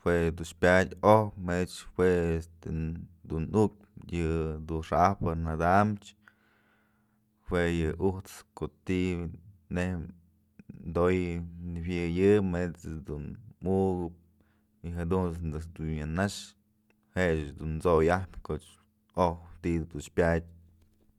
jue dun pyad oj manytë jue dun nukyë yë dun xa'ajpë nadamchë jue yë ujt's ko'o nejyë toyëp nëjuëyë manyt's dun ukëp y jedunt's dun nëkx nya nax jëch dun t'soyap koch oj ti'i dun pyadë.